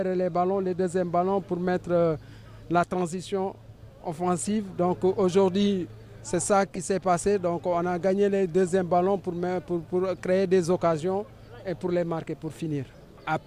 les ballons, les deuxièmes ballons pour mettre euh, la transition offensive. Donc aujourd'hui, c'est ça qui s'est passé. Donc on a gagné les deuxièmes ballons pour créer des occasions et pour les marquer, pour finir. Ah,